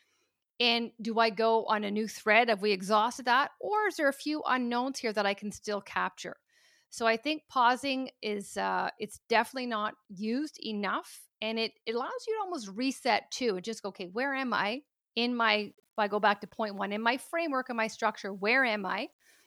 And do I go on a new thread? Have we exhausted that? Or is there a few unknowns here that I can still capture? So I think pausing is uh, it's definitely not used enough, and it, it allows you to almost reset too, and just go, okay, where am I? in my, if I go back to point one, in my framework and my structure, where am I?